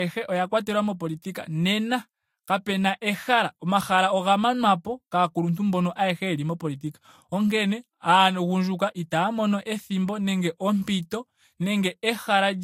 ayehe oya kwatelwa mopolitika nena kapena ehala. omahala oga manwapo kaakuluntu ayehe mbono yeli mopolitika. Onkene aagundjuka itaya mono ethimbo nenge ompito nenge ehala